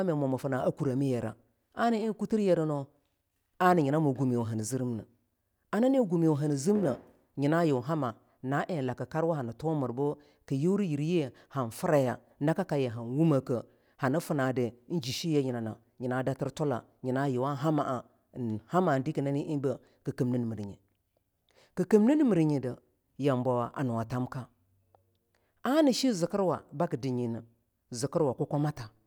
minam finna a kuremi yira ana eing kutir yiranu ana nyina mu gumiwo nii zirimne a nani gumiwo ni zimne nyina yun hamma na eing lakakarwa nii thumr bu kii yuri yiryi han firaya naka kaye an wumekere ani finna di eing jii sheye yina na nyina datir tulla nyina yu wan hamma a hama deki nani eing bine, kii kimnin mir nyide yambo a nuwa thamka ana she zikirwa baki dinyine zikirwa kukwamatha